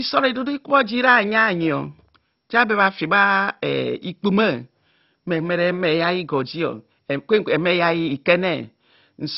isor idudu ikubho jira bhanyayio ja be bhafeibha ikpuma mmere humo eyai igor ji kweu kwen ehumo eyai ikene. nsor